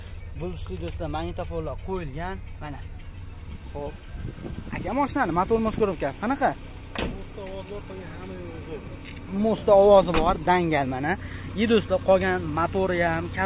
bulusli do'stlar magnitofonlar qo'yilgan mana Xo'p. Aka mashinani motor maskirovkasi qanaqa? Mosta ovozi bor, dangal mana. Yi do'stlar, qolgan motori ham,